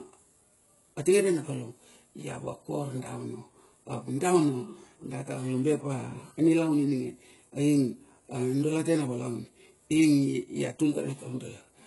atinge ri na kalou ia vokor daono ap daono datar lumba pa nilaun ininge ing anundala tena valaun ing ia tul tari taur dala,